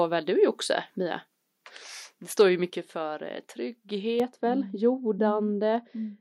väl, du är ju oxe Mia? det står ju mycket för eh, trygghet väl, mm. jordande, mm. mm.